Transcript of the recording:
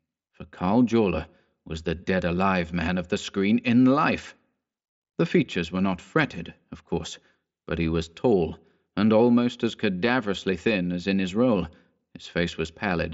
for Karl Jorla was the dead alive man of the screen in life. The features were not fretted, of course, but he was tall, and almost as cadaverously thin as in his role. His face was pallid,